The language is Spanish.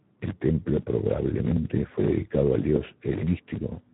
El templo probablemente fue dedicado al dios helenístico